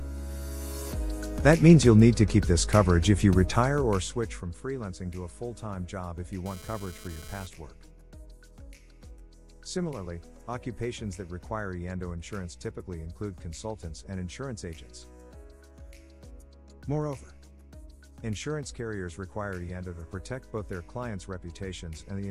That means you'll need to keep this coverage if you retire or switch from freelancing to a full-time job if you want coverage for your past work. Similarly, occupations that require E&O insurance typically include consultants and insurance agents. Moreover, insurance carriers require E&O to protect both their clients' reputations and the